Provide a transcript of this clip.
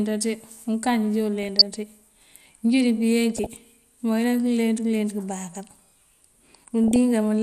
unleenţaţi, unkañ já unleenţaţi njí dibёyeenji manyёlan pёleenţ kёleenţ kёbaakёr undigá